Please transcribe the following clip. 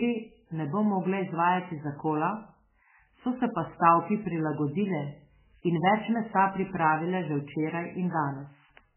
ne bo mogla izvajati zakola, so se pa stavki prilagodile in več mesa pripravile že včeraj in danes.